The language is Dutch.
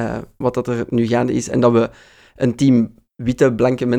eh, wat dat er nu gaande is en dat we een team witte, blanke